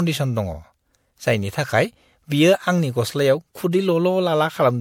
condition दङ, जायनि थाखाय बियो आंनि गस्लायाव खुदै लल'-लाला